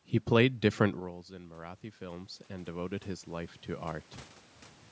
He played different roles in Marathi films and devoted his life to art.